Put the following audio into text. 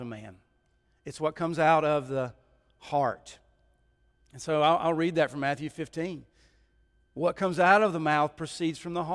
a man, it's what comes out of the heart. And so I'll, I'll read that from Matthew 15. What comes out of the mouth proceeds from the